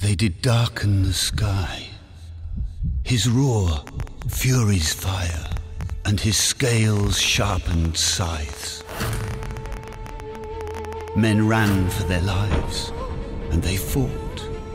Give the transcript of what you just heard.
They did darken the sky. His roar, fury's fire, and his scales sharpened scythes. Men ran for their lives, and they fought,